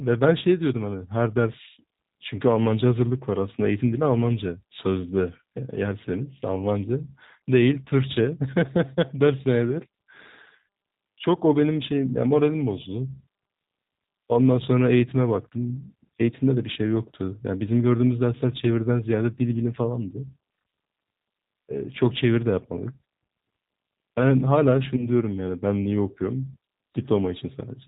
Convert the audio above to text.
ve ben şey diyordum hani her ders çünkü Almanca hazırlık var aslında eğitim dili Almanca sözde Ya- yerseniz Almanca değil Türkçe ders nedir? Çok o benim şeyim yani moralim bozdu. Ondan sonra eğitime baktım. Eğitimde de bir şey yoktu. Yani bizim gördüğümüz dersler çeviriden ziyade dil bilim falandı. Ee, çok çeviri de yapmadık. Ben hala şunu diyorum yani ben niye okuyorum? Diploma için sadece.